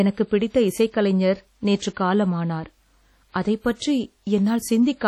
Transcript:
எனக்குப் பிடித்த இசைக் கலைஞர் நேற்று காலமானார், அதைப் பற்றி என்னால் சிந்திக்காமல்